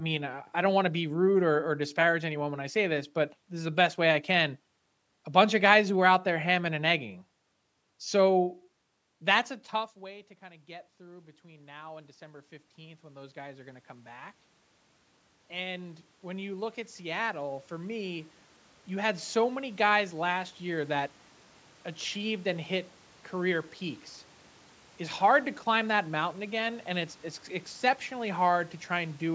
mean, uh, I don't want to be rude or, or disparage anyone when I say this, but this is the best way I can. A bunch of guys who were out there hamming and egging. So that's a tough way to kind of get through between now and December 15th when those guys are going to come back. And when you look at Seattle, for me, you had so many guys last year that achieved and hit career peaks. It's hard to climb that mountain again, and it's it's exceptionally hard to try and do